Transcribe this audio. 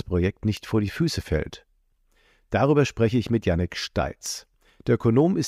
Projekt nicht vor die Füße fällt? Darüber spreche ich mit Yannick Steitz. Der Ökonom ist